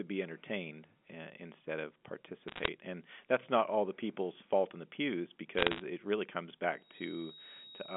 be entertained uh, instead of participate. And that's not all the people's fault in the pews because it really comes back to to